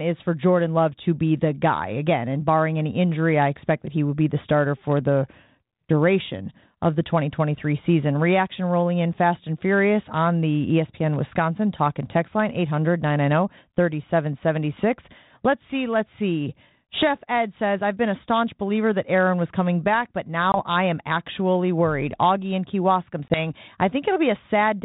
is for Jordan Love to be the guy again, and barring any injury, I expect that he would be the starter for the duration of the 2023 season. Reaction rolling in fast and furious on the ESPN Wisconsin talk and text line 800 990 3776. Let's see, let's see. Chef Ed says, I've been a staunch believer that Aaron was coming back, but now I am actually worried. Augie and Kewaskum saying, I think it'll be a sad